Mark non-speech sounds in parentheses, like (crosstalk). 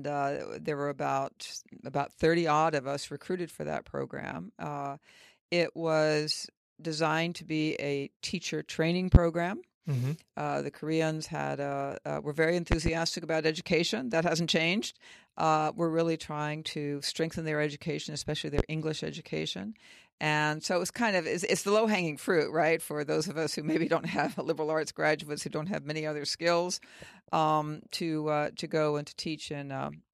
uh, there were about about thirty odd of us recruited for that program. Uh, it was designed to be a teacher training program. Mm-hmm. Uh, the Koreans had uh, uh, were very enthusiastic about education. That hasn't changed. Uh, we're really trying to strengthen their education, especially their English education. And so it's kind of it's, it's the low hanging fruit, right? For those of us who maybe don't have (laughs) liberal arts graduates who don't have many other skills um, to uh, to go and to teach in um,